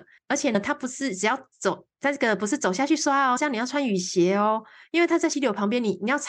而且呢，他不是只要走这个不是走下去刷哦，像你要穿雨鞋哦，因为他在溪流旁边，你你要踩